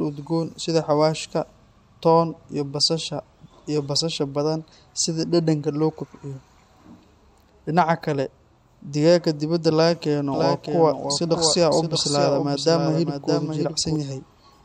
udgoon sida xawaashka, toon, iyo basasha badan si dhadhanka loo kobciyo. Dhinaca kale, digaagga dibadda laga keeno waa kuwo si dhaqso ah u bislaada maadaama hilibkoodu jilicsan yahay.